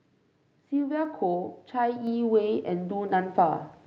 Sylvia Kho Chai Yee Wei and Du Nanfa